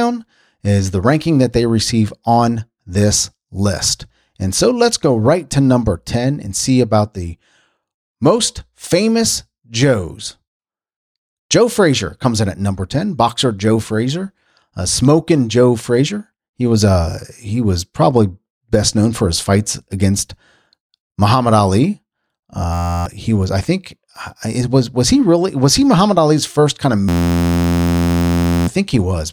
down, is the ranking that they receive on this list. And so let's go right to number 10 and see about the most famous Joes. Joe Frazier comes in at number 10, boxer Joe Frazier, a smoking Joe Frazier. He was uh he was probably best known for his fights against Muhammad Ali. Uh, he was I think it was was he really was he Muhammad Ali's first kind of think he was,